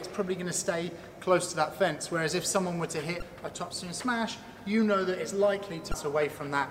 it's probably going to stay close to that fence. Whereas if someone were to hit a topspin smash, you know that it's likely to away from that.